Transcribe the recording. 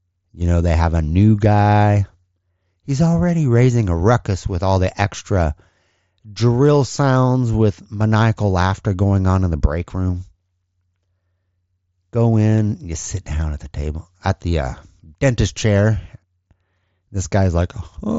You know, they have a new guy. He's already raising a ruckus with all the extra drill sounds with maniacal laughter going on in the break room. Go in, you sit down at the table, at the uh, dentist chair, this guy's like,